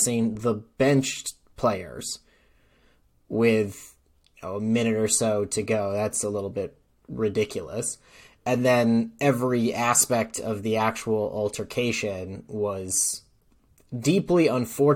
the benched players with you know, a minute or so to go. That's a little bit ridiculous. And then every aspect of the actual altercation was deeply unfortunate